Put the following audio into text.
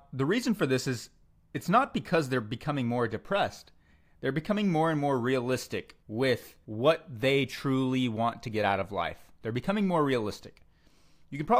the reason for this is it's not because they're becoming more depressed. They're becoming more and more realistic with what they truly want to get out of life. They're becoming more realistic. You can